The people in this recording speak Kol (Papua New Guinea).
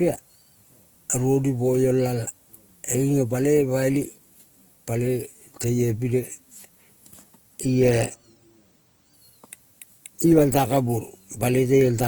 ronipo lala. Koing io paloi paili, paloi teio ipine ie imal takabur, paloi teio el